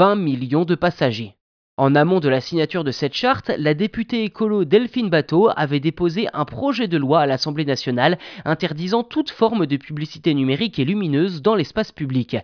millions de passagers. En amont de la signature de cette charte, la députée écolo Delphine Bateau avait déposé un projet de loi à l'Assemblée nationale interdisant toute forme de publicité numérique et lumineuse dans l'espace public.